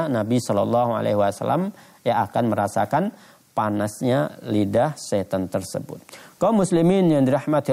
Nabi Shallallahu Alaihi Wasallam ya akan merasakan panasnya lidah setan tersebut. Kau muslimin yang dirahmati